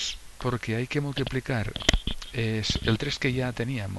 porque hay que multiplicar es el 3 que ya teníamos,